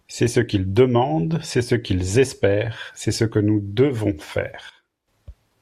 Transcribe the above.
C’est ce qu’ils demandent, c’est ce qu’ils espèrent, c’est ce que nous devons faire.